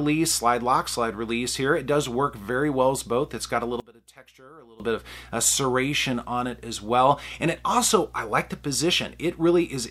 release, slide lock, slide release here. It does work very well as both. It's got a little bit of texture, a little bit of uh, serration on it as well, and it also I like the position. It really is